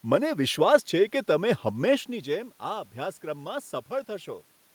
મને વિશ્વાસ છે કે તમે હંમેશની જેમ આ અભ્યાસક્રમમાં સફળ થશો.